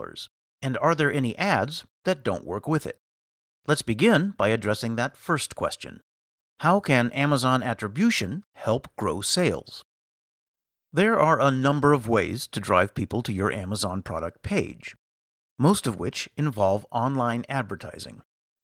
sellers? And are there any ads that don't work with it? Let's begin by addressing that first question How can Amazon Attribution help grow sales? There are a number of ways to drive people to your Amazon product page, most of which involve online advertising.